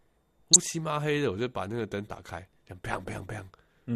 乌漆麻黑的，我就把那个灯打开，砰砰砰，嗯，